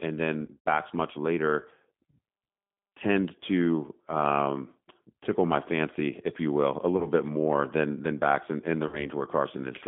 and then the backs much later, tend to um, tickle my fancy, if you will, a little bit more than than backs in, in the where Carson is